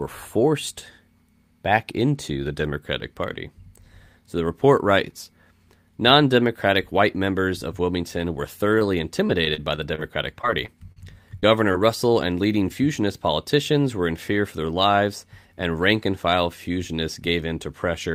were forced back into the Democratic Party. So the report writes non Democratic white members of Wilmington were thoroughly intimidated by the Democratic Party. Governor Russell and leading Fusionist politicians were in fear for their lives, and rank and file Fusionists gave in to pressure